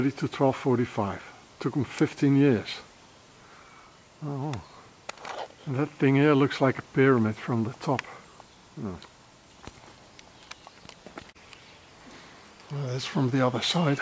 to 1245. Took them 15 years. Oh. And that thing here looks like a pyramid from the top. No. Hmm. Well, that's from the other side.